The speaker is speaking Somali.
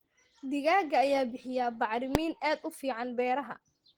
Digaagga ayaa bixiya bacrimin aad u fiican beeraha.